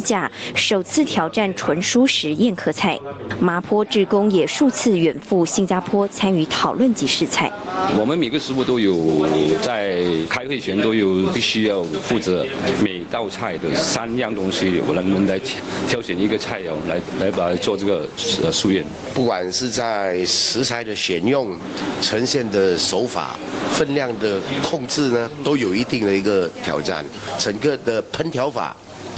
驾，首次挑战纯熟食宴客菜。麻坡志工也数次远赴新加坡参与讨论及试菜。我们每个师傅都有在开会前都有必须要负责每道菜的三样东西，我能来挑选一个菜肴来来把它做这个呃素宴。不管是在食材的选用、呈现的手法、分量的控制呢，都有一定的一个挑战。整个的烹调法。